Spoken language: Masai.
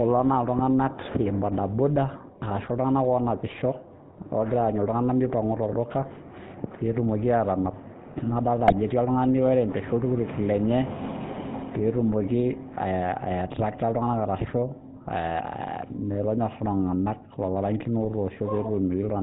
kulo naa iltung'ana lee bodaboda ashu iltung'ana loo napisho ogiraa anyu iltung'ana mipangu too olduka pee etumoki atanap nadolita Ajo etii oltung'ani oirembesha oltukutuk lenye petumoki aitractor iltung'ana metonyor lelo rangin otosho pee etumoki iltung'ana